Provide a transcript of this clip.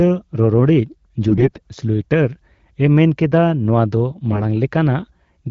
ᱨᱚᱨᱚᱲᱤᱡ Judith ᱥᱞᱩᱭᱴᱟᱨ ᱮ ᱢᱮᱱ ᱠᱮᱫᱟ ᱱᱚᱣᱟ ᱫᱚ ᱢᱟᱲᱟᱝ ᱞᱮᱠᱟᱱᱟᱜᱼᱜᱮ,